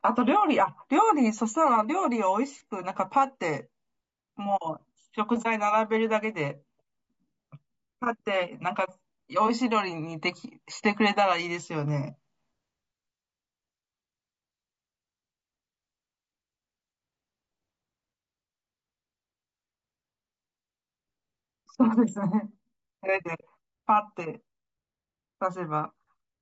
あと料理、あ、料理、そしたら料理を美味しく、なんかパって、もう食材並べるだけで、パって、なんか美味しい料理にでき、してくれたらいいですよね。そうですね。それで、パって出せば。